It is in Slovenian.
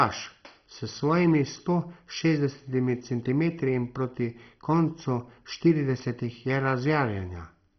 s svojimi sto šestdesetimi centimetri in proti koncu štiridesetih, je razjarjena.